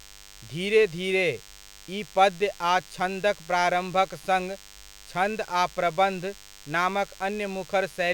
धीरे धीरे, ई पद्य आ छन्दक प्रारम्भक सङ्ग 'छन्द' आ 'प्रबन्ध' नामक अन्य मुखर